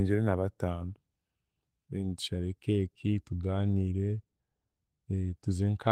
na bataano then tushare cake tugaaniire tuze